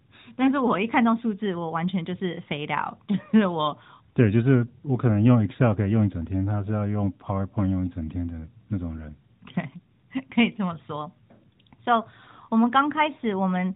但是我一看到数字，我完全就是肥掉，就是我 对，就是我可能用 Excel 可以用一整天，他是要用 PowerPoint 用一整天的那种人，对，可以这么说。So，我们刚开始，我们